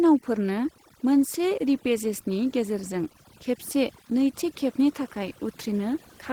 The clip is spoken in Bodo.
नाउफोरनो मोनसे रिपेचेजनि गेजेरजों खेबसे नैथि खेबनि थाखाय उथ्रिनो